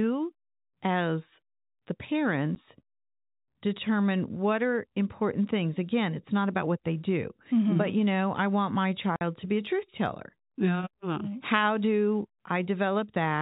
you, as the parents, determine what are important things. Again, it's not about what they do, mm-hmm. but you know, I want my child to be a truth teller. Yeah. How do I develop that